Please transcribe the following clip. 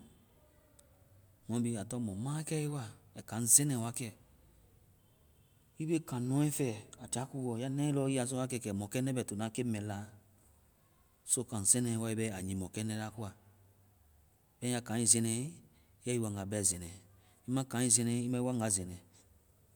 mɔ bi tɔŋ mɔ makɛe wa. Ai kaŋ zɛnɛe wakɛ. Ii be kaŋ nɔe fɛ a jakuɔ. Ya nae lɔ ii ya sɔ wakɛ, kɛ mɔkɛndɛ bɛ tona ken mɛ la. So kaŋ zɛnɛ wae bɛ, a nyii mɔkɛndɛ la koa. Bɛma ya kaŋɛ zɛnɛe, ya ii waŋga pɛ zɛnɛ. Iima kaŋɛ zɛnɛe, ii ma ii waŋga zɛnɛ.